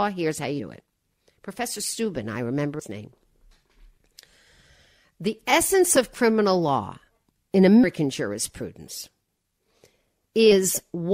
Here's how you do it. Professor Steuben, I remember his name. The essence of criminal law in American jurisprudence is what